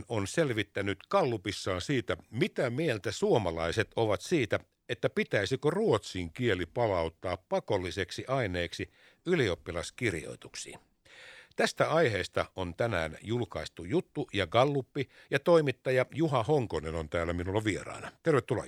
on selvittänyt kallupissaan siitä, mitä mieltä suomalaiset ovat siitä, että pitäisikö ruotsin kieli palauttaa pakolliseksi aineeksi ylioppilaskirjoituksiin. Tästä aiheesta on tänään julkaistu juttu ja galluppi ja toimittaja Juha Honkonen on täällä minulla vieraana. Tervetuloa